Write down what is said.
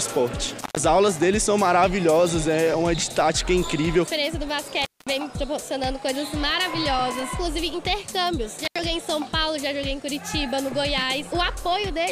esporte. As aulas dele são maravilhosas, é uma didática incrível. A experiência do basquete vem me proporcionando coisas maravilhosas, inclusive intercâmbios. Já joguei em São Paulo, já joguei em Curitiba, no Goiás. O apoio dele,